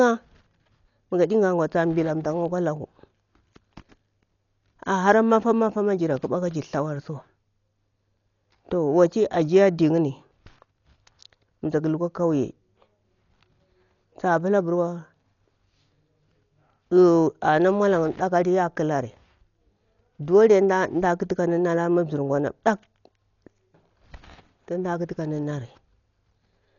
mugadi gaj gahwa ta ɓilanta'ya akwa laku a hara mafa mafa ma jira, ƙuɓa ata lakuwa waci ajiya di yimni mu taku lukwa kwaye tsapila aburwa ya malla yimmi ɗaku ala ya ƙalari dole mda ƙatu da mda nalari muta ɗakku tun mda ƙitu ka mda nalri